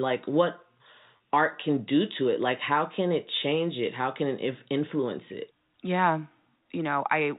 like what art can do to it. Like how can it change it? How can it influence it? Yeah. You know, I